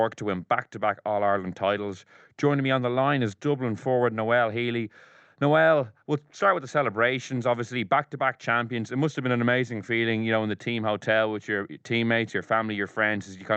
to win back to back All Ireland titles. Joining me on the line is Dublin forward Noëlle Healy. Noëlle, we'll start with the celebrations. Obviously, back to back champions. It must have been an amazing feeling, you know, in the team hotel with your teammates, your family, your friends, as you kind